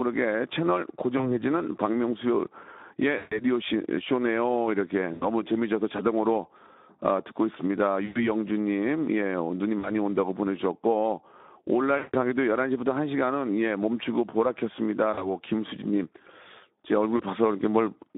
모르게 채널 고정해지는 박명수의 라디오쇼네요. 이렇게 너무 재미져서 자동으로 아, 듣고 있습니다. 유영주님, 예, 눈이 많이 온다고 보내주셨고, 온라인 강의도 11시부터 1시간은 예, 멈추고 보라 켰습니다. 라고 김수진님. 제 얼굴 봐서 이렇게 뭘